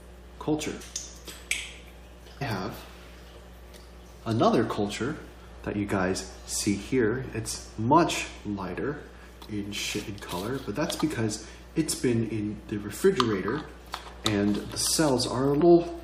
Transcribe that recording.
culture. have another culture that you guys see here. It's much lighter in, in color, but that's because it's been in the refrigerator and the cells are a little